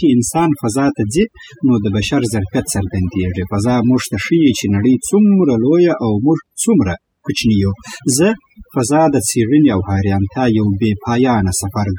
انسان فضا ته ځي، نو د بشر ظرفیت څرګندېږي. فضا موږ ته ښيي چې نړۍ څومره لویه او موږ څومره کوچني یو. زه فضا د څېړنې او حیرانتیا یو بې‌پایانه سفر